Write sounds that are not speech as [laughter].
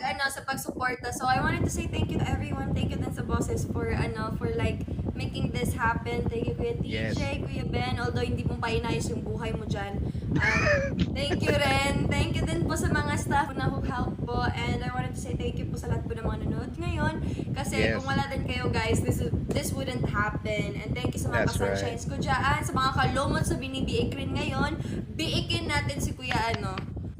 ano, sa pagsuporta. So I wanted to say thank you everyone. Thank you din sa bosses for ano, for like making this happen. Thank you Kuya TJ, Yes. Kuya Ben, although hindi mo pa inayos yung buhay mo diyan. Um, [laughs] thank you Ren. Thank you din po sa mga staff po na who help po. And I wanted to say thank you po sa lahat po ng mga nanonood ngayon. Kasi Yes. kung wala din kayo guys, this this wouldn't happen. And thank you sa mga That's sunshines ko dyan, sa mga kalumot sa binibiik rin ngayon. Biikin natin si Kuya ano.